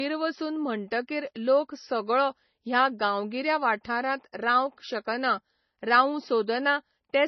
वसून म्हणकीर लोक सगळो ह्या गांवगिऱ्या वाठारांत रावंक शकना रावू सोदना ते